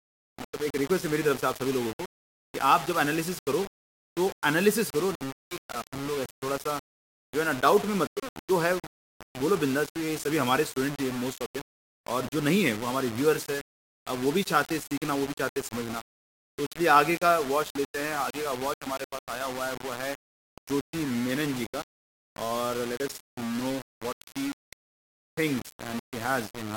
मतलब एक रिक्वेस्ट है मेरी तरफ से आप सभी लोगों को कि आप जब एनालिसिस करो तो एनालिसिस करो हम लोग ऐसे थोड़ा सा जो है ना डाउट में मत करो जो है बोलो बिंदास क्योंकि सभी हमारे स्टूडेंट हैं मोस्ट ऑफ देम और जो नहीं है वो हमारे व्यूअर्स है वो भी चाहते सीखना वो भी चाहते समझना तो चलिए आगे का वॉच लेते हैं आगे का वॉच हमारे पास आया हुआ है वो है ज्योति मेनन जी का और let us know what she thinks and she has in her